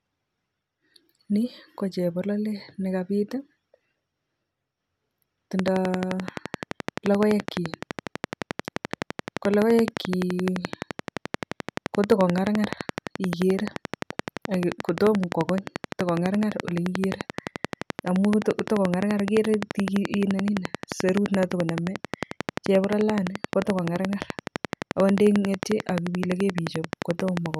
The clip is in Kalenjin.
Ni ko chebololet ne kabit tindo logoekchi ko logoekchi koto kongarngar ikere ak kotomo kokony tokokarkar ye ikere amu takongarngar ak ikere nini ni serut no takonome chebololani kotakongarngar akot te ngetie ak ibile ibichob kotomo